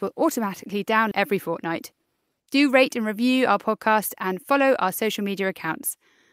will automatically download every fortnight. Do rate and review our podcast and follow our social media accounts.